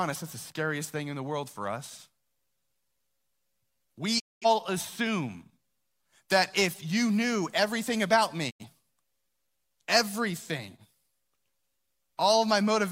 honest, that's the scariest thing in the world for us. We all assume that if you knew everything about me, everything, all of my